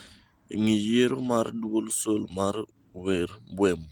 ng'i yiero mar dwol sol mar wer mbwe